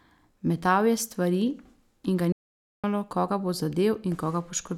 Metal je stvari in ga zanimalo, koga bo zadel in koga